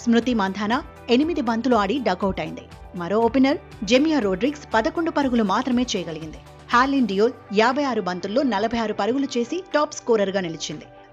స్మృతి మంధానా ఎనిమిది బంతులు ఆడి డకౌట్ అయింది మరో ఓపెనర్ జెమియా రోడ్రిక్స్ పదకొండు పరుగులు మాత్రమే చేయగలిగింది హాలిన్ డియోల్ యాభై ఆరు బంతుల్లో నలభై ఆరు పరుగులు చేసి టాప్ స్కోరర్గా నిలిచింది